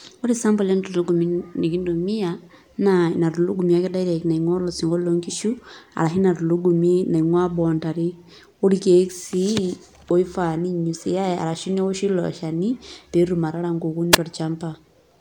ore sample entulugumi nikintumia naa ina tulugumi ake direct naing'uaa olosinko loo nkishu ashu ina tulugumi, naing'uaa boo oontare, orkeek sii oifaa ninyunyusitae arashu neoshi ilo shani, pee etum atara nkukuni tolchamapa.